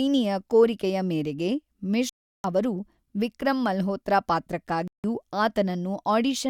ಶೈನಿಯ ಕೋರಿಕೆಯ ಮೇರೆಗೆ, ಮಿಶ್ರಾ ಅವರು ವಿಕ್ರಮ್ ಮಲ್ಹೋತ್ರಾ ಪಾತ್ರಕ್ಕಾಗಿಯೂ ಆತನನ್ನು ಆಡಿಷನ್